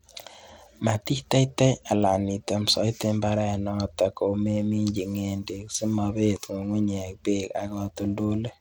Matiteitei alan item soiti mbaranotet komeminji ng'endek simobet ng'ung'unyek bek ak katoltolik.